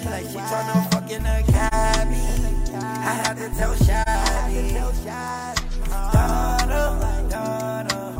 Like she tryna fuck in a cabbie. I had to tell Shady.